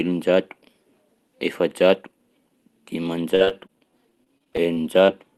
telonjato, efajato, dimanjato, eninjato,